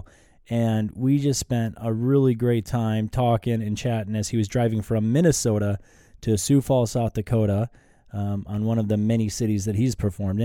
And we just spent a really great time talking and chatting as he was driving from Minnesota to Sioux Falls, South Dakota, um, on one of the many cities that he's performed